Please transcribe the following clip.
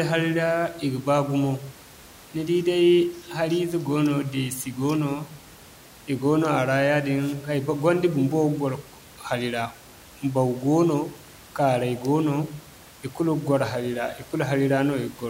hari ra, i ga baa gumo. Ni di day, harize goono, deesi goono, i goono a ra yaadin hay'fo gwandi bumbo ga gwaro hari ra. Baw goono, kaaray goono, ikulu ga gwaro hari ra ikulu hari ra no i ga gwaro.